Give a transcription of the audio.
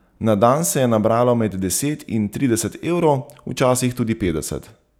Na dan se je nabralo med deset in trideset evrov, včasih tudi petdeset.